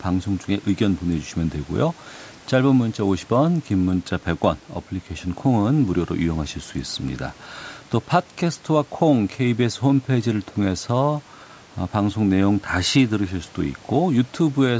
방송 중에 의견 보내주시면 되고요. 짧은 문자 50원, 긴 문자 100원, 어플리케이션 콩은 무료로 이용하실 수 있습니다. 또 팟캐스트와 콩, KBS 홈페이지를 통해서 어, 방송 내용 다시 들으실 수도 있고 유튜브에서